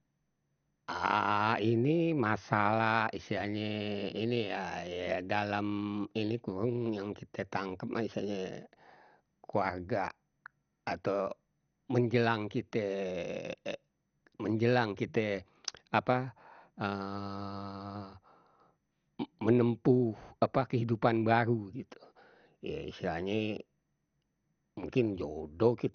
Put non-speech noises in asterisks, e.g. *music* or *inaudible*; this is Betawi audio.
*hesitation* ini masalah istilahnye ini ya ya dalam ya ini kurung yang kite tangkep masale keluarga, atau menjelang kite menjelang kite apa *hesitation* menempuh apa kehidupan baru gitu, ya istilahnye mungkin jodoh kite